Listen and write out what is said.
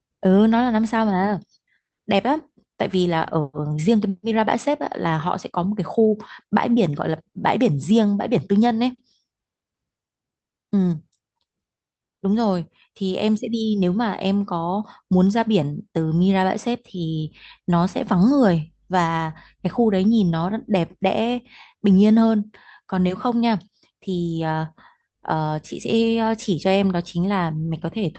ừ nó là năm sao mà đẹp lắm tại vì là ở riêng cái Mira bãi xếp á, là họ sẽ có một cái khu bãi biển gọi là bãi biển riêng bãi biển tư nhân ấy ừ. Đúng rồi, thì em sẽ đi nếu mà em có muốn ra biển từ Mira Bãi Xép thì nó sẽ vắng người và cái khu đấy nhìn nó rất đẹp đẽ, bình yên hơn. Còn nếu không nha thì ờ, ờ, chị sẽ ờ, chỉ cho em đó chính là mình có thể